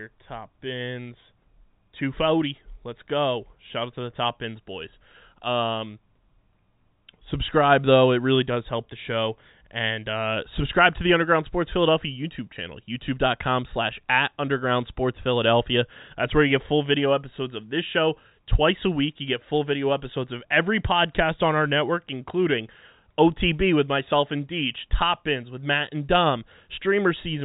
Top bins, 240. Let's go. Shout out to the top bins, boys. Um, subscribe, though. It really does help the show and uh, subscribe to the underground sports philadelphia youtube channel youtube.com slash at underground sports philadelphia that's where you get full video episodes of this show twice a week you get full video episodes of every podcast on our network including OTB with myself and Deech, Top Bins with Matt and Dom, Streamer Season